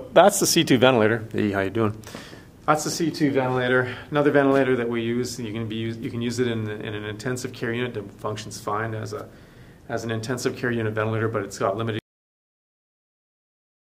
that's the C2 ventilator. Hey, how you doing? That's the C2 ventilator. Another ventilator that we use, you can, be, you can use it in, in an intensive care unit that functions fine as a as an intensive care unit ventilator, but it's got limited to